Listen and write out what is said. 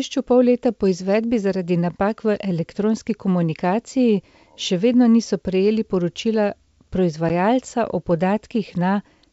pol leta po poizvedbi zaradi napak v elektronski komunikaciji še vedno niso prejeli poročila proizvajalca o podatkih na